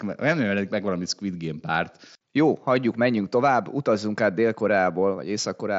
meg, nem jelennek meg valami Squid Game párt. Jó, hagyjuk, menjünk tovább, utazzunk át Dél-Koreából, vagy észak